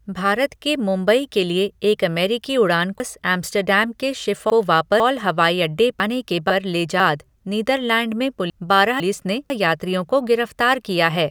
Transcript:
भारत के मुंबई के लिए एक अमेरिकी उड़ान को वापस एम्स्टर्डम के शिफॉल हवाई अड्डे पर ले जाने के बाद नीदरलैंड में पुलिस ने बारह यात्रियों को गिरफ्तार किया है।